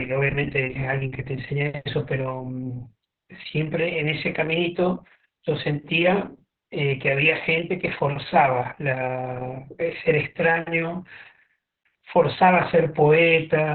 y obviamente él es alguien que te enseña eso, pero mm, siempre en ese caminito yo sentía eh, que había gente que forzaba la, eh, ser extraño, forzaba ser poeta,